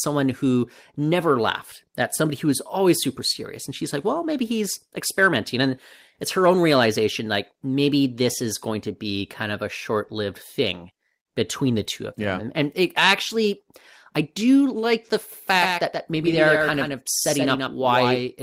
someone who never laughed, that somebody who is always super serious. And she's like, well, maybe he's experimenting. And it's her own realization, like, maybe this is going to be kind of a short lived thing between the two of them. Yeah. And, and it actually. I do like the fact that maybe they are kind of setting up why it's